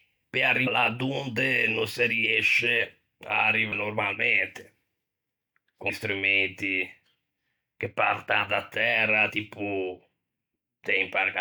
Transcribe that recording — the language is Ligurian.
pe arrivâ là donde no se riësce à arrivâ normalmente, con strumenti che partan da tæra tipo de